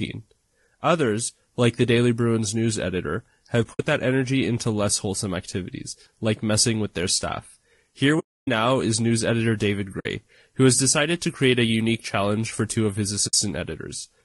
Others, like the Daily Bruins news editor, have put that energy into less wholesome activities, like messing with their staff. Here now is news editor David Gray, who has decided to create a unique challenge for two of his assistant editors.